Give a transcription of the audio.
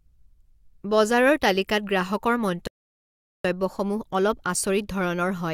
বজাৰৰ তালিকাত গ্ৰাহকৰ মন্তব্যসমূহ অলপ আচৰিত ধৰণৰ হয়।